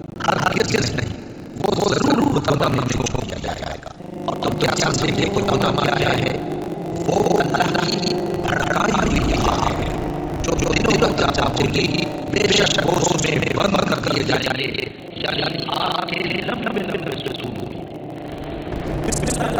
हर गिज नहीं वो जरूर हुतमा में झोंक दिया जाएगा और तुम क्या समझे कि हुतमा क्या है वो अल्लाह की भड़काई हुई आग है जो दिलों तक जा पहुंचेगी बेशक वो उसमें बंद कर दिए जाएंगे यानी आग के लंबे लंबे सुतूनों में